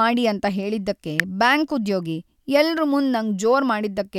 ಮಾಡಿ ಅಂತ ಹೇಳಿದ್ದಕ್ಕೆ ಬ್ಯಾಂಕ್ ಉದ್ಯೋಗಿ ಎಲ್ರ ಮುಂದ್ ನಂಗ್ ಜೋರ್ ಮಾಡಿದ್ದಕ್ಕೆ